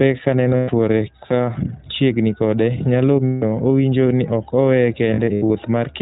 pek ka neno chwore ka chiegni kode nyalo miyo owinjo ni ok oweye kende e wuodh